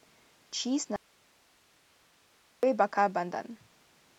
Cheese Kuih Bakar Pandan